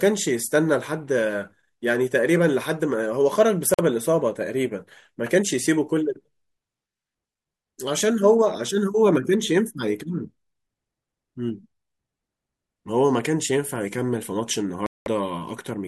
كانش يستنى لحد يعني تقريبا لحد ما هو خرج بسبب الإصابة تقريبا ما كانش يسيبه كل عشان هو عشان هو ما كانش ينفع يكمل مم. هو ما كانش ينفع يكمل في ماتش النهاردة أكتر من